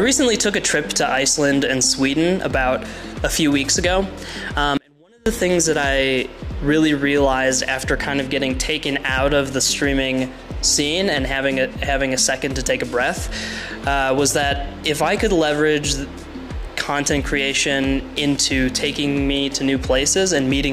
recently took a trip to Iceland and Sweden about a few weeks ago, um, the things that I really realized after kind of getting taken out of the streaming scene and having a, having a second to take a breath uh, was that if I could leverage content creation into taking me to new places and meeting